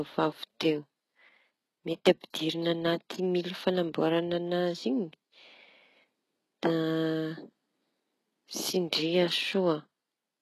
fa avy teo. Mety ampidiy añaty mily fañamboaraña an'azy da tsindria soa